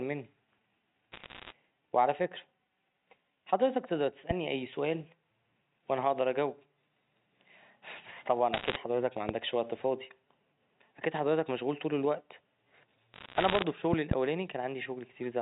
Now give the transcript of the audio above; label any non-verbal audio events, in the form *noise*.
مني وعلى فكرة حضرتك تقدر تسألني أي سؤال وأنا هقدر أجاوب *laughs* بس طبعا أكيد حضرتك معندكش وقت فاضي أكيد حضرتك مشغول طول الوقت أنا برضه في شغلي الأولاني كان عندي شغل كتير زي